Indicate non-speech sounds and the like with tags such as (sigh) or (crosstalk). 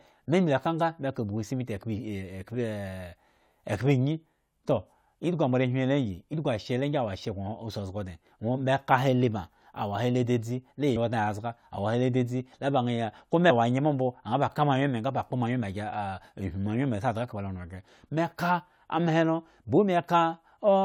me mbli ka nga me kabuhu cimiti ekpli khpe ekhpenyi toh idhgu moarehwi hi lo angyi idhgu ashe he lo abgyi awo ashe gŋo si ozga odŋe ŋwo me ka (hesitation) ali baŋ awo ahahi dzadzi la ya miodŋe ya zga awo ahahi dzadzi la ŋha ya ko mewo anye mbo mbo abaka moawyenme nga ba kpo gya ahmu moawyen me sizga aka baloran ghre meka amehe lo bawe meka